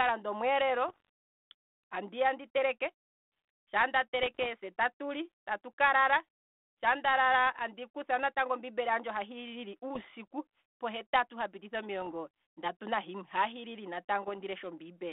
landa omweelelo, andiya ndi teleke, shaa nda teleke tatu li, atuka lala andikutha natango ombiimbeli handje ohahi lili uusiku, pohetatu hapititha omilongo ndatu nahimwe, ha hilili natango ndi leshe ombiimbeli,